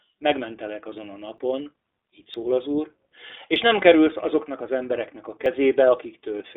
megmentelek azon a napon, így szól az Úr, és nem kerülsz azoknak az embereknek a kezébe, akiktől